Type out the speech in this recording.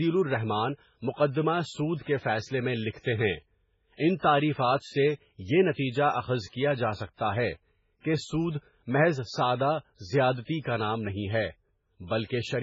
الرحمٰن مقدمہ سود کے فیصلے میں لکھتے ہیں، ان تعریفات سے یہ نتیجہ اخذ کیا جاسکتا ہے کہ سود محض سادہ زیادتی کا نام نہیں ہے بلکہ